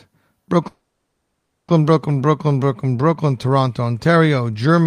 Brooklyn, Brooklyn, Brooklyn, Brooklyn, Brooklyn, Toronto, Ontario, Germany,